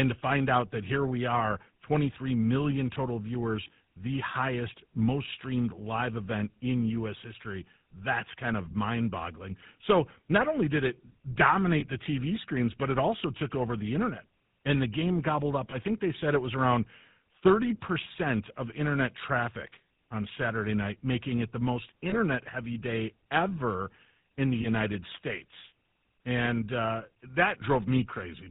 to find out that here we are, 23 million total viewers, the highest, most streamed live event in U.S. history. That's kind of mind boggling. So not only did it dominate the TV screens, but it also took over the internet. And the game gobbled up, I think they said it was around 30% of internet traffic on Saturday night, making it the most internet heavy day ever in the United States. And uh, that drove me crazy